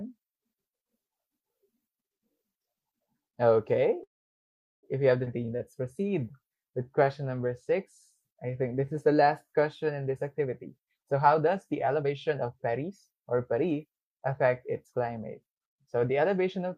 Okay, if you have continue, let's proceed with question number six. I think this is the last question in this activity. So how does the elevation of Paris or Paris affect its climate? So the elevation of